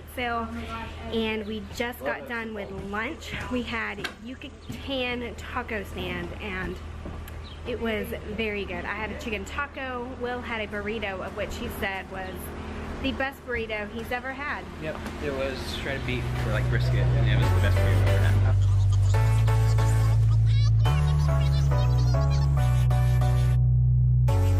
sale. And we just got done with lunch. We had Yucatan taco stand and it was very good. I had a chicken taco. Will had a burrito of which he said was the best burrito he's ever had. Yep, it was shredded beef or like brisket and it was the best burrito I've ever had.